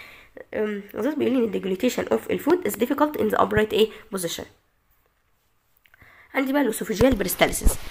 الرصاص بيقول لي ان الديجليتيشن اوف الفود از ديفيكولت ان ذا ابرايت ايه بوزيشن عندي بقى الاسوفيجيال بريستاليسيس